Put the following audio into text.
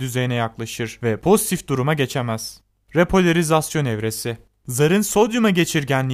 düzeyine yaklaşır ve pozitif duruma geçemez. Repolarizasyon evresi Zarın sodyuma geçirgenliği